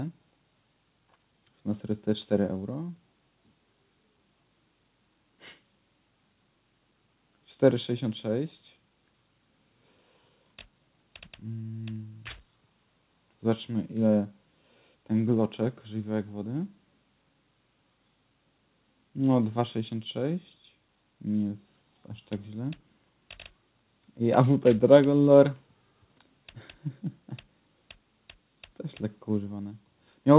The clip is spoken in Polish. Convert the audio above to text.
Na serio te 4 euro. 4,66 Zobaczmy ile ten gloczek żywiołek wody. No 2,66. Nie jest aż tak źle. I AWP Dragon Lore. Też lekko używane. Miało